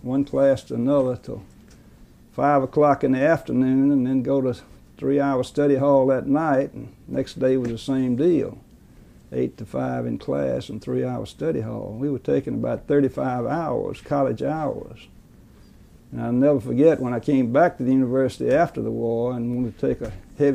from one class to another till 5 o'clock in the afternoon and then go to three-hour study hall that night. And next day was the same deal, 8 to 5 in class and three-hour study hall. We were taking about 35 hours, college hours and I'll never forget when I came back to the university after the war and wanted to take a heavy